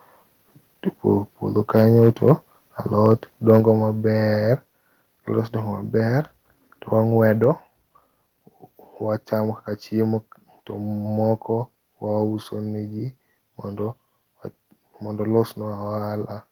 e puodho kanyo to alot dongo maber, kose dongo maber, wanguedo to wachamo kaka chiemo to moko wauso ne ji mondo olosnwa ohala